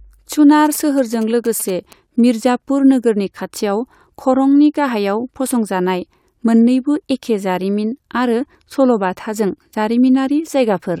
चुनार सोहोरजों लोगोसे, मिरजापुर नोगोरनि खाथियाव खरंनि गाहाइयाव फसंजानाय, मोन्नैबो एखे जारिमिन आरो सल'बाथाजों जारिमिनारि जायगाफोर।